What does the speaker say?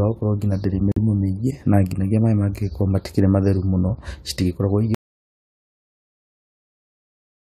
wa gũkorwo nginya ndĩrĩ mĩrimũ mĩingĩ na nginyagia maaĩ mangĩgĩkorwo matikĩrĩ matheru mũno citigĩkorwo